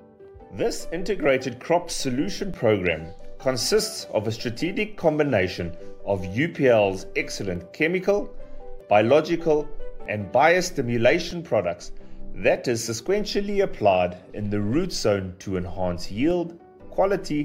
This integrated crop solution program consists of a strategic combination of UPL's excellent chemical, biological, and biostimulation products that is sequentially applied in the root zone to enhance yield, quality,